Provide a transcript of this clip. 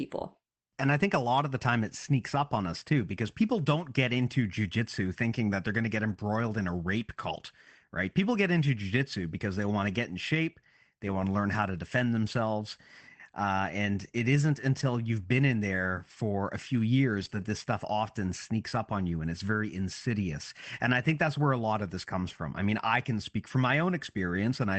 people? And I think a lot of the time it sneaks up on us too, because people don't get into jujitsu thinking that they're going to get embroiled in a rape cult, right? People get into jujitsu because they want to get in shape, they want to learn how to defend themselves. Uh, and it isn't until you've been in there for a few years that this stuff often sneaks up on you and it's very insidious. And I think that's where a lot of this comes from. I mean, I can speak from my own experience, and I